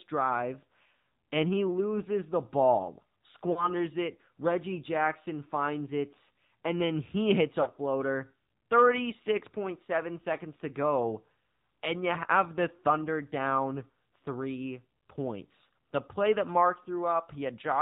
drive, and he loses the ball, squanders it. Reggie Jackson finds it, and then he hits a floater. 36.7 seconds to go, and you have the Thunder down three points. The play that Mark threw up, he had Josh